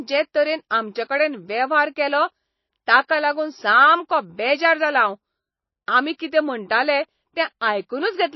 जे तरेन आमचेकडेन वेव्हार केलो ताका लागून सामकों बेजार जालां हांव. आमी कितें म्हणटाले तें आयकूनच घेतलेंना